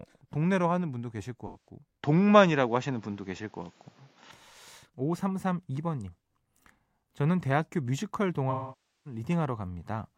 동네로 하는 분도 계실 것 같고 동만이라고 하시는 분도 계실 것 같고 5332번님 저는 대학교 뮤지컬 동아리 리딩하러 갑니다.